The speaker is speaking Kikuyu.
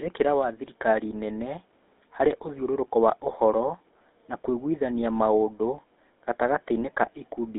Mwerekera wa thirikari nene hari ũthiũrũrũko wa ũhoro na kũiguithania maũndũ gatagatĩ-inĩ ka ikundi